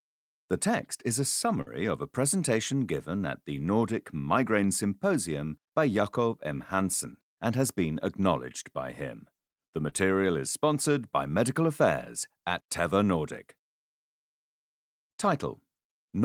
The text is a summary of a presentation given at the Nordic Migraine Symposium by Jakob M. Hansen and has been acknowledged by him. The material is sponsored by Medical Affairs at Teva Nordic. Title